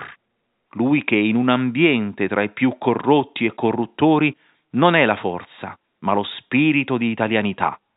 Lui che in un ambiente tra i più corrotti e corruttori non è la forza, ma lo spirito di italianità.